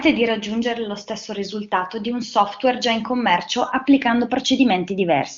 di raggiungere lo stesso risultato di un software già in commercio applicando procedimenti diversi.